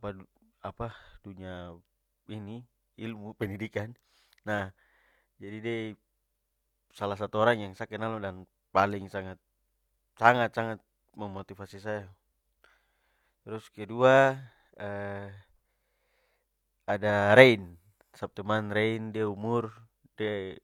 apa apa punya ilmu pendidikan. Jadi de salah satu orang yang sa kenal paling sangat, sengat sangat memotivasi saya. Trus kedua, ada rein. Sa pu teman rein, de umur de